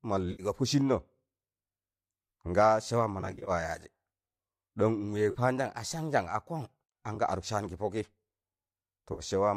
mọn lịịgọ pọsịnnọ ngaa sẹ waa mọnagị wa yaajị don nwẹeg̣ paandan a sanjan a kọn an ga adụk saan kị pọkị to sẹ waam